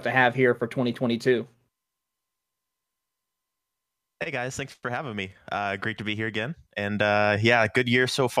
to have here for 2022. Hey guys, thanks for having me. Uh, great to be here again. And uh, yeah, good year so